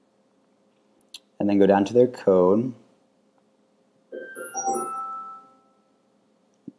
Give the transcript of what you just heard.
and then go down to their code.